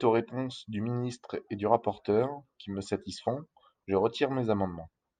aux réponses du ministre et du rapporteur, qui me satisfont, je retire mes amendements.